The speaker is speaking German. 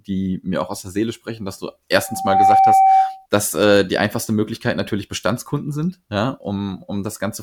die mir auch aus der Seele sprechen, dass du erstens mal gesagt hast, dass äh, die einfachste Möglichkeit natürlich Bestandskunden sind, ja, um, um das Ganze